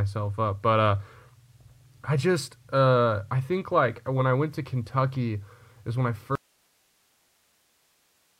myself up, but uh. I just, uh, I think like when I went to Kentucky, is when I first